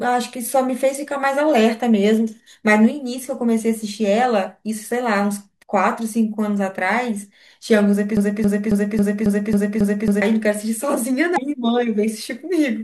acho que só me fez ficar mais alerta mesmo. Mas no início que eu comecei a assistir ela, isso, sei lá, uns 4 5 anos atrás, tinha alguns episódios ai, não quero assistir sozinha, minha irmã, eu veio assistir comigo.